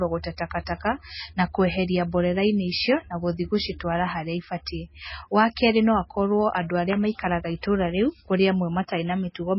kũrogota takataka, na kweheria mborera-inĩ icio na guthiĩ gũcitwara harĩa ibatiĩ. Wakerĩ noakorwo andũ arĩa maikaraga itũũra riũ, kũrĩ amwe matarĩ na mĩtugo